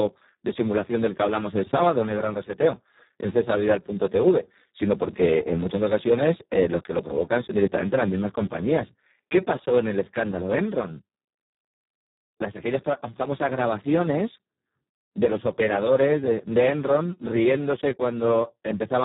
de simulación del que hablamos el sábado en el gran reseteo en cesarvidal.tv, sino porque en muchas ocasiones eh, los que lo provocan son directamente las mismas compañías. ¿Qué pasó en el escándalo Enron? Las aquellas famosas grabaciones de los operadores de, Enron riéndose cuando empezaban